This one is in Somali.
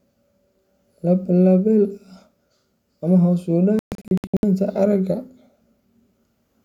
lab labeel ah ama hoos u dhaca feejignaanta aragga.